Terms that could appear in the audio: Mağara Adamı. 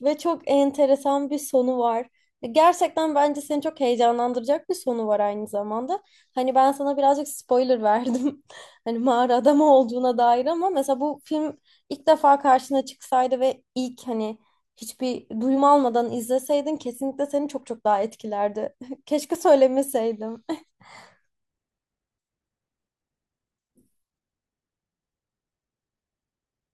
ve çok enteresan bir sonu var. E, Gerçekten bence seni çok heyecanlandıracak bir sonu var aynı zamanda. Hani ben sana birazcık spoiler verdim. Hani mağara adamı olduğuna dair ama mesela bu film ilk defa karşına çıksaydı ve ilk hani hiçbir duyum almadan izleseydin kesinlikle seni çok çok daha etkilerdi. Keşke söylemeseydim.